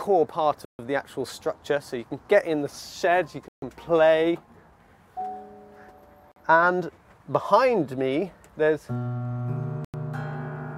core part of the actual structure. So you can get in the shed, you can play, and behind me, there's